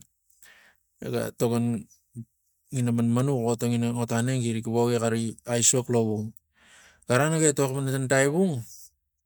togon ngina manmanux vo tangina of aneng gi ni voki xari aisok lovung gara naga etok pana tang daivung